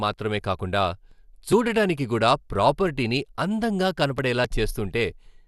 మాత్రమే కాకుండా, చూడడానికి కూడా ప్రాపర్టీని అందంగా కనపడేలా చేస్తుంటే